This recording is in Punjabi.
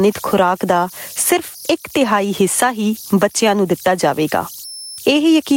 ਖੁਰਾਕ ਦਾ ਸਿਰਫ ਇੱਕ ਤਿਹਾਈ ਹਿੱਸਾ ਹੀ ਬੱਚਿਆਂ ਨੂੰ ਦਿੱਤਾ ਜਾਵੇਗਾ ਇਹ ਯਕੀਨੀ